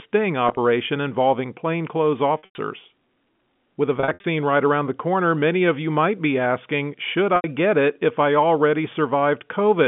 sting operation involving plainclothes officers. With a vaccine right around the corner, many of you might be asking, should I get it if I already survived COVID?